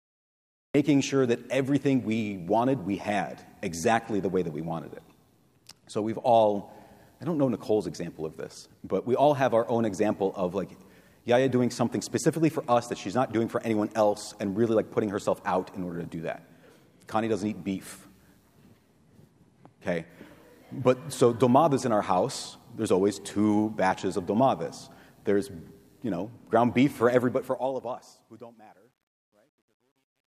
making sure that everything we wanted we had exactly the way that we wanted it. So we've all I don't know Nicole's example of this, but we all have our own example of like Yaya doing something specifically for us that she's not doing for anyone else and really like putting herself out in order to do that. Connie doesn't eat beef. Okay. But so domadas in our house, there's always two batches of domadas. There's, you know, ground beef for everybody, for all of us who don't matter, right? Because we'll eat